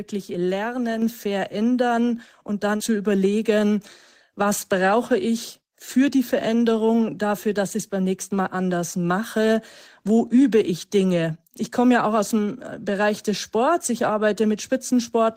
wirklich lernen, verändern und dann zu überlegen, was brauche ich, für die Veränderung, dafür, dass ich es beim nächsten Mal anders mache. Wo übe ich Dinge? Ich komme ja auch aus dem äh, Bereich des Sports. Ich arbeite mit Spitzensportlern.